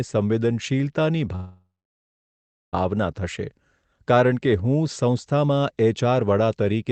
સંવેદનશીલતાની ભાવના થશે કારણ કે હું સંસ્થામાં એચ.આર. વડા તરીકે